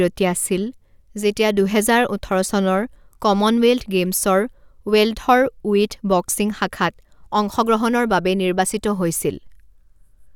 বিৰতি আছিল যেতিয়া দুহেজাৰ ওঠৰ চনৰ কমনৱেলথ গেমছৰ ৱেলথৰ ওৱিথ বক্সিং শাখাত অংশগ্ৰহণৰ বাবে নিৰ্বাচিত হৈছিল।